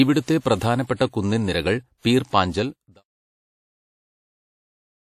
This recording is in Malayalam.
ഇവിടുത്തെ പ്രധാനപ്പെട്ട കുന്നിൻനിരകൾ പീർ പാഞ്ചൽ, ദൗലാധാർ, മഹാഭാരതം എന്നിവയാണ്.